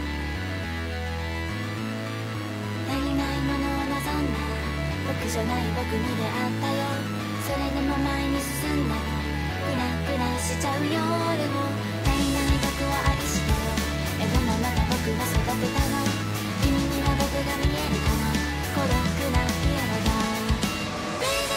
い僕に出会ったよそれでも前に進んだらグラグラしちゃう夜も足りない僕を愛してよ江戸まだ僕が育てたの君には僕が見えるかな孤独なピアノがベイベ